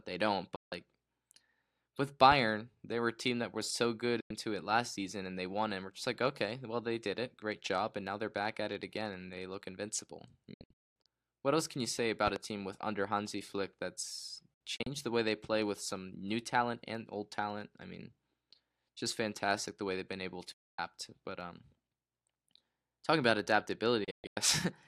they don't. But like with Bayern, they were a team that was so good into it last season and they won and we're just like, okay, well they did it. Great job. And now they're back at it again and they look invincible. I mean, what else can you say about a team with under Hansi Flick that's changed the way they play with some new talent and old talent? I mean, just fantastic the way they've been able to adapt. But um talking about adaptability, I guess.